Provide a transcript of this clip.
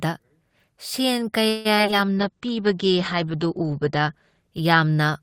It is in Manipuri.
ꯁꯦꯟ ꯀꯌꯥ ꯌꯥꯝꯅ ꯄꯤꯕꯒꯦ ꯍꯥꯏꯕꯗꯨ ꯎꯕꯗ ꯌꯥꯝꯅ